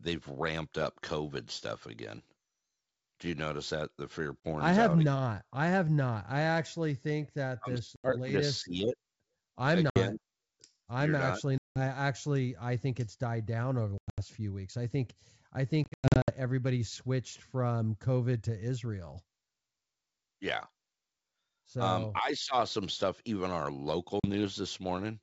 they've ramped up COVID stuff again. Do you notice that the fear porn? I have not. Again? I have not. I actually think that I'm this latest. I'm again. not. I'm You're actually I actually I think it's died down over the last few weeks. I think I think uh, everybody switched from COVID to Israel. Yeah. So um, I saw some stuff even our local news this morning.